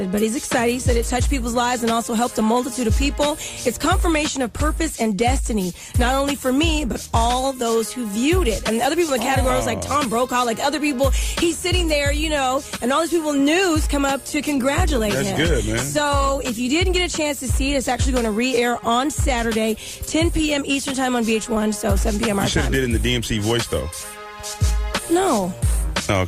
but he's excited. He said it touched people's lives and also helped a multitude of people. It's confirmation of purpose and destiny, not only for me, but all those who viewed it. And other people in the category was like ah. Tom Brokaw, like other people. He's sitting there, you know, and all these people news come up to congratulate That's him. good, man. So if you didn't get a chance to see it, it's actually going to re-air on Saturday, 10 p.m. Eastern time on VH1, so 7 p.m. our you time. did in the DMC deep voice though? No. Oh, okay.